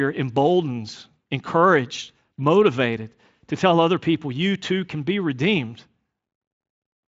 here emboldened, encouraged, motivated to tell other people, you too can be redeemed.